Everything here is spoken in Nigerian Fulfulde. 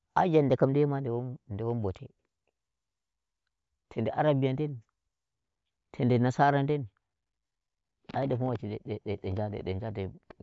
Ai njande nde ma nde won bone, to nde arabiya nden, to nde nasara nden, ai defuu ma de de- de njande de njadai